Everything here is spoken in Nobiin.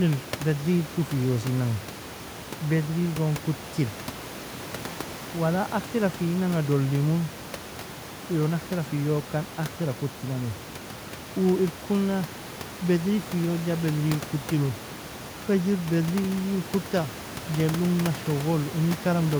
bedril ju fiyosinanga, bedril gon kutil, wala akhira fiyinanga dollimun, irun akhira fiyokan akhira kutiname. Uu irkuna bedril fiyoja bedril kutilu, fejir bedril kuta jelle unga shogolu, inin karamido